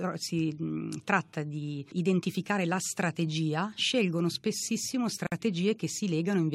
tro- si mh, tratta di identificare la strategia, scelgono spessissimo strategie che si legano